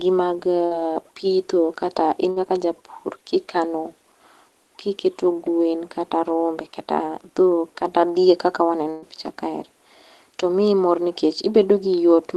mag pitho kata in kaka japur kikano, kiketo gwen ,kata rombe kata dhok kata diek kaka waneno e picha kae to miyo moro nikech ibedo gi yot